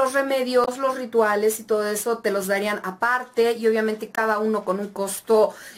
los remedios, los rituales y todo eso te los darían aparte y obviamente cada uno con un costo